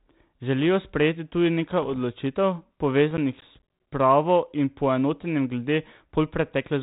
Želijo sprejeti tudi nekaj odločitev, povezanih s spravo in poenotenjem glede polpretekle